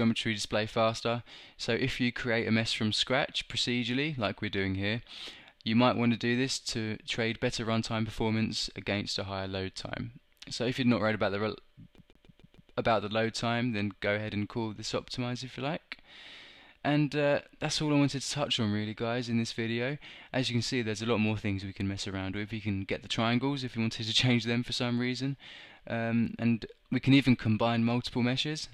geometry display faster. So if you create a mesh from scratch procedurally, like we're doing here, you might want to do this to trade better runtime performance against a higher load time. So if you're not worried about the about the load time, then go ahead and call this optimize if you like. And uh, that's all I wanted to touch on really guys in this video. As you can see there's a lot more things we can mess around with. You can get the triangles if you wanted to change them for some reason. Um, and we can even combine multiple meshes.